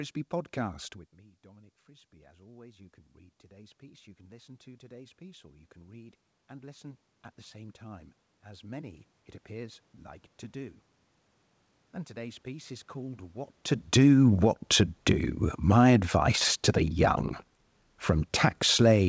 Frisby podcast with me, Dominic Frisby. As always, you can read today's piece, you can listen to today's piece, or you can read and listen at the same time, as many, it appears, like to do. And today's piece is called What to Do, What to Do My Advice to the Young. From Tax Slave